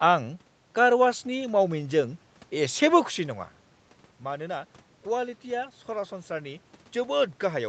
आं कारवाशनि मावमिनजों एसेबो खुसि नङा, मानोना क्वालिटिया सरासनस्रानि जोबोद गाहायावमोन।